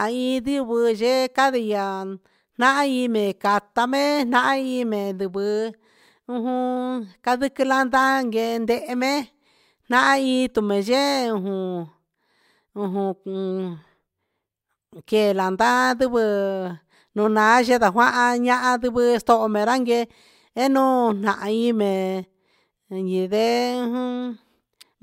i ndiguɨ yee candeya nahan yi me cata me nahan mee ndiguɨ ujun candiqui landa guee ndehe me nahan yii tu maa yee jun ujun quelanda ndiguɨ un naan ynda ta cuahan ahan ndugue soho me ran guee e un nahan un ma mee ndi ujun